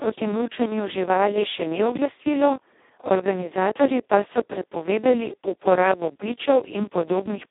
proti mučenju živali še ni oglasilo, organizatorji pa so prepovedali uporabo bičev in podobnih